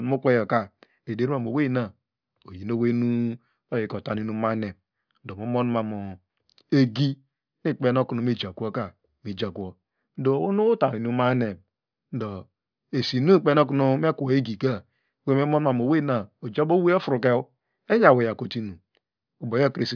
mu kweyo ka ederinam oweyna oyinawey nu oyika otan inum mahine do mumanmanwa egi ikpeno kumu migakwoka mijakwo do ohonu uta inumnohine ndo esinu ekpenokunu mekuw egika ohio emonan owena ojabo owey ofruke eyawo eyakotuinun buyokrese